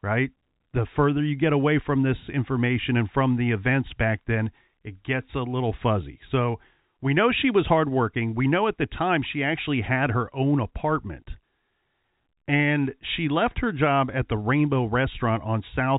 right? The further you get away from this information and from the events back then, it gets a little fuzzy. So we know she was hardworking. We know at the time she actually had her own apartment. And she left her job at the Rainbow Restaurant on South